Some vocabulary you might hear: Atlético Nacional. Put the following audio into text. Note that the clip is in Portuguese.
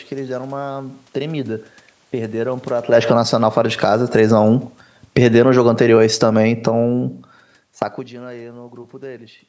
que eles deram uma tremida. Perderam pro Atlético Nacional fora de casa, três a um, Perderam o jogo anterior a esse também, então sacudindo aí no grupo deles,